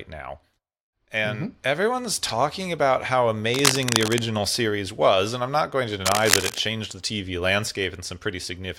now. And mm-hmm. everyone's talking about how amazing the original series was, and I'm not going to deny that it changed the TV landscape in some pretty significant